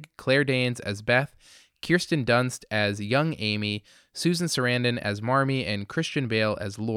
Claire Danes as Beth, Kirsten Dunst as young Amy, Susan Sarandon as Marmee, and Christian Bale as